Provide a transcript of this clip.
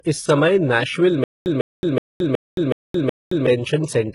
इस समय Nashville detention centre